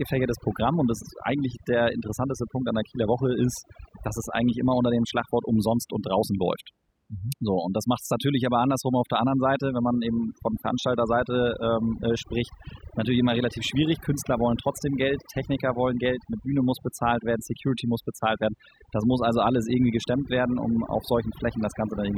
gefächertes Programm und das ist eigentlich der interessanteste Punkt an der Kieler Woche ist, dass es eigentlich immer unter dem Schlagwort umsonst und draußen läuft. Mhm. So, und das macht es natürlich aber andersrum auf der anderen Seite, wenn man eben von Veranstalterseite ähm, äh, spricht, natürlich immer relativ schwierig. Künstler wollen trotzdem Geld, Techniker wollen Geld, eine Bühne muss bezahlt werden, Security muss bezahlt werden. Das muss also alles irgendwie gestemmt werden, um auf solchen Flächen das Ganze dann irgendwie